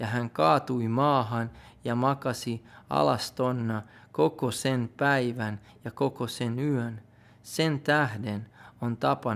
ja hän kaatui maahan ja makasi alastonna koko sen päivän ja koko sen yön. Sen tähden on tapana